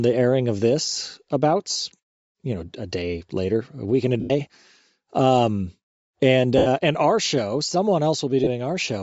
the airing of this, about, you know, a day later, a week and a day. Um, and uh, and our show, someone else will be doing our show